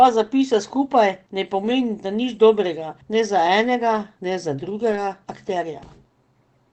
oba zapisa skupaj, ne pomenita nič dobrega, ne za enega ne za drugega akterja!